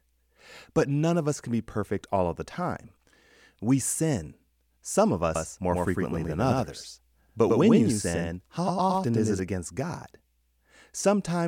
But none of us can be perfect all of the time. We sin, some of us more frequently than others. But when you sin, how often is it against God? Sometimes